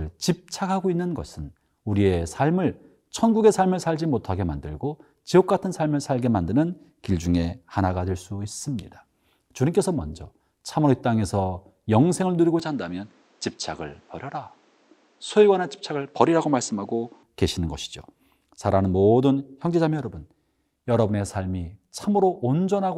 집착하고 있는 것은 우리의 삶을 천국의 삶을 살지 못하게 만들고 지옥 같은 삶을 살게 만드는 길 중에 하나가 될 수 있습니다. 주님께서 먼저 참으로 이 땅에서 영생을 누리고자 한다면 집착을 버려라. 소유관한 집착을 버리라고 말씀하고 계시는 것이죠. 사랑하는 모든 형제자매 여러분, 여러분의 삶이 참으로 온전하고자